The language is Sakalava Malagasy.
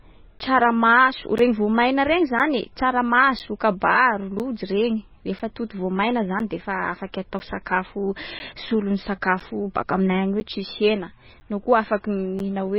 tsaramaso, regny voamaina regny zany e. tsaramaso, kabaro, lojy regny, refa toute voamaina zany de fa afaky atao sakafo solon’ny sakafo baka aminay any hoe tsisy hena. Nao koa afaky m- mihina